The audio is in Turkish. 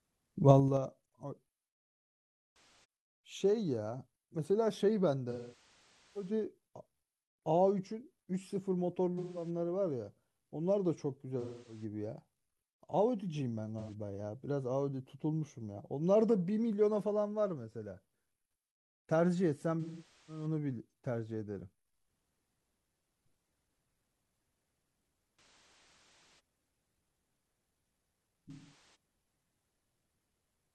valla o- şey ya mesela şey bende Audi A3'ün 3.0 motorlu olanları var ya. Onlar da çok güzel gibi ya. Audi'ciyim ben galiba ya. Biraz Audi tutulmuşum ya. Onlar da bir milyona falan var mesela. Tercih etsem onu bir tercih ederim.